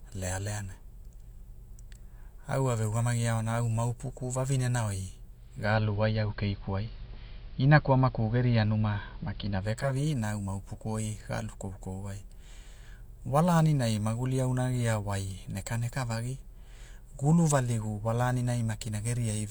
lealeana, au a ve ugamagi aona au ma upuku vavinena oi, ga alu wai au keiku ai, inaku amaku geria numa, makina vekavi na au upuku oi ga alu koukou wai. Wa laninai maguli auna a gia wai, neka neka vagi, gulu valigu wa laniani makina geriai